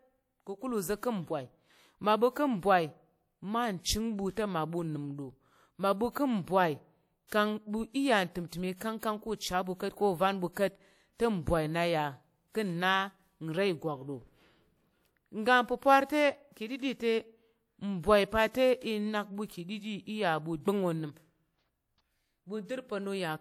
ka̱kul uza̱ ka̱ mbwai mmaɓu ka̱ mbwai ma chu ɓu te mmaɓu unəm ɗo mmaɓu ka̱ mbwai kang ɓu i ya utəm təm ikangkang ka̱ ucha ɓu ka̱t ko ivan ɓu ka̱t te mbwai na ka̱ na nra igwak ɗo ngga pwapwar te ka̱ ɗiɗi te mbwai pa̱ te i nak ɓu ka̱ ɗiɗi iya ɓu ɓan onəm ɓu dər pa̱ nya